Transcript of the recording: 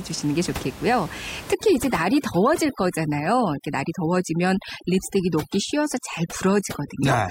주시는 게 좋겠고요. 특히 이제 날이 더워질 거잖아요. 이렇게 날이 더워지면 립스틱이 녹기 쉬워서 잘 부러지거든요. 네.